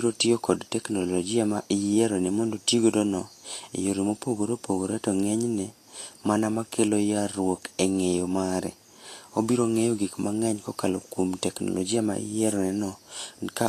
tiyo kod teknolojia ma iyierone mondo otigodo no. E yore mopogore opogore to ng'eny ne, mana makelo yar ruok e ng'eyo mare. Obiro ng'eyo gik mang'eny kokalo kuom teknolojia ma iyiero ne no. Ni ka